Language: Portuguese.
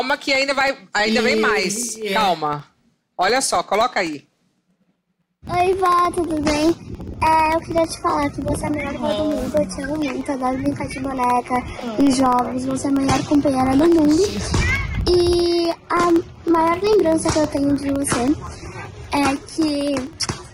que ainda vai, ainda e... vem mais. É. Calma. Olha só, coloca aí. Oi, vó, tudo bem? É, eu queria te falar que você é a melhor vó do mundo. Eu te amo muito, adoro brincar de boneca ah. e jogos. Você é a melhor companheira do mundo. E a maior lembrança que eu tenho de você é que.